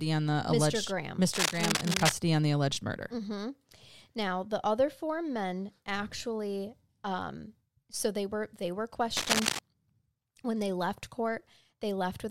on the alleged Mr. Graham. Mr. Graham mm-hmm. in custody on the alleged murder. Mm-hmm. Now, the other four men actually, um, so they were they were questioned when they left court. They left